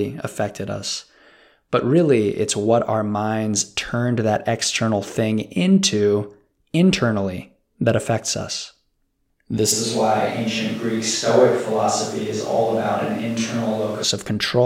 affected us. But really, it's what our minds turned that external thing into internally that affects us. This is why ancient Greek Stoic philosophy is all about an internal locus of control